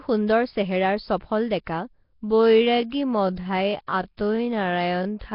সুন্দৰ চেহেৰাৰ চফল ডেকা বৈৰাগী মধাই আতৈ নাৰায়ণ